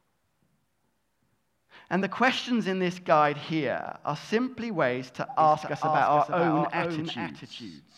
And the questions in this guide here are simply ways to ask us about our own attitudes